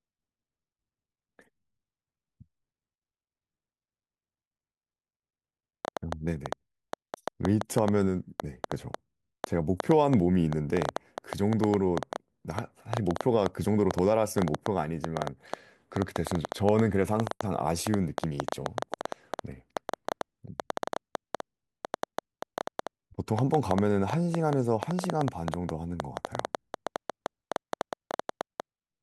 음, 네네 웨이트 하면은 네 그죠. 제가 목표한 몸이 있는데 그 정도로 나- 사실 목표가 그 정도로 도달했으면 목표가 아니지만 그렇게 됐으면 좋- 저는 그래서 항상 아쉬운 느낌이 있죠. 네 보통 한 번 가면은 한 시간에서 한 시간 반 정도 하는 것 같아요.